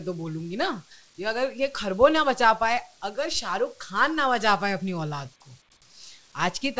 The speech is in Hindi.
तो बोलूंगी ना ये अगर ये खरबो ना बचा पाए अगर शाहरुख खान ना बचा पाए अपनी औलाद को आज की